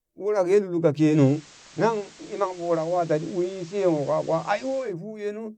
Ɓurak ye lulka kenung nang yimang ɓurak wa ta tin uli shiye ka kakwa ai woye fuye nu